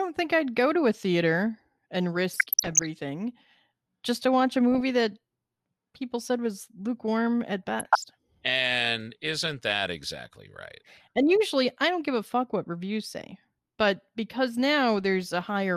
don't think I'd go to a theater and risk everything just to watch a movie that people said was lukewarm at best. And isn't that exactly right? And usually I don't give a fuck what reviews say. But because now there's a higher